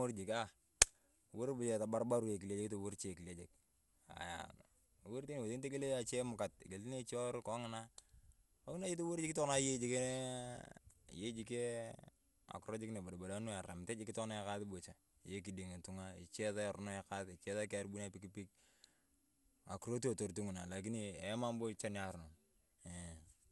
jikia, toliwor ebaribari ekile jikia toliwor cha akile jik. Aaaaya toliwor jik egielii tani amukat kaa nyicheoru kong'ina. Towor jik tokona ayei jikia eeh ayei jikii nakiro na ebodabodanua jiki tokona. Ayei kidding ng'itung'a eche esaa erono ekas ng’ache saa ebuuni apikpik. Ng’akiro cha etorit ng’una na emam bo chaa niaronon eeh.